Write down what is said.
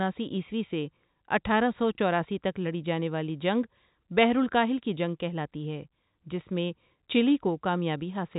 اُناسی عیسوی سے اٹھارہ سو چوراسی تک لڑی جانے والی جنگ بحر الکاہل کی جنگ کہلاتی ہے جس میں چلی کو کامیابی حاصل